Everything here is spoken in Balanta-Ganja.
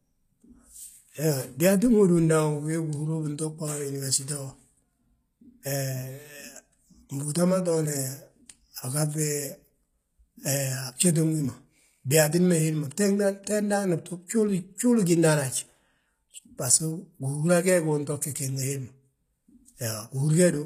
Iyoo, byaatin hódi undaŋ wii gihúr ma bintuug bo inifersite wo. mbúuta ma tooni, a gaŧi a bjetin wi ma. Byaatin hi ma hemma bteeŋi ndaani bjooli gí ndaani haj. Bbaso gi húra gee gi unto ge geni hemma, iyoo gihúri ge du,